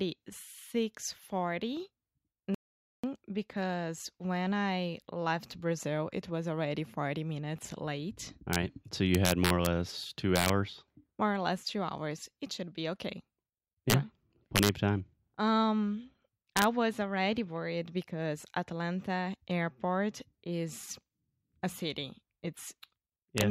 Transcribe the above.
6:40 in because when I left Brazil, it was already 40 minutes late. All right. So you had more or less two hours? More or less two hours. It should be okay. Yeah. yeah. Plenty of time. Um, I was already worried because Atlanta airport is a city. It's yeah.